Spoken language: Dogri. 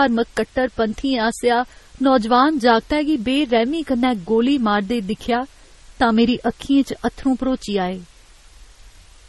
धार्मिक कट्टरपंथियें आसेआ नौजवान जागतै गी बेरैह्मी कन्नै गोली मारदे दिक्खेआ तां मेरी अक्खियें च अत्थरूं भरोची आए।